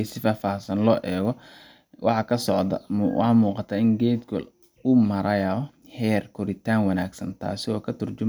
si faahfaahsan loo eego waxa ka socda, waxaa muuqata in geedka uu marayo heer koritaan wanaagsan taasoo ka